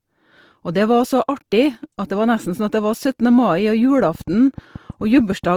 Og det var så artig at det var nesten sånn at det var syttende mai og julaften og gebursdag